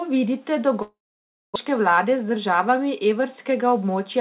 vidite dogovor grške vlade z državami evrskega območja